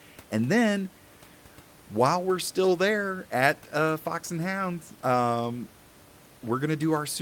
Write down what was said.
And then while we're still there at uh, Fox and Hound, um, we're going to do our Super